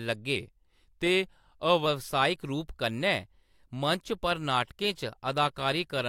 लग्गे ते अव्यवसायी रूप कन्नै मंच पर नाटकें च अदाकारी करन